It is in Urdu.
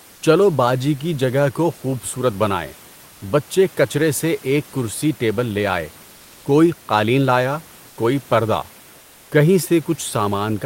چلو باجی کی جگہ کو خوبصورت بنائیں۔ بچے کچرے سے ایک کرسی ٹیبل لے آئے۔ کوئی قالین لایا، کوئی پردہ۔ کہیں سے کچھ سامان کا